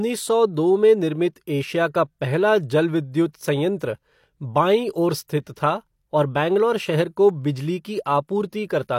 उन्नीस सौ दो में निर्मित एशिया का पहला जलविद्युत संयंत्र बाईं ओर स्थित था और बैंगलोर शहर को बिजली की आपूर्ति करता